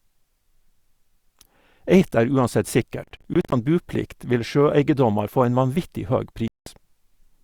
Eitt er uansett sikkert, utan buplikt vil sjøeigedomar få ein vanvittig høg pris.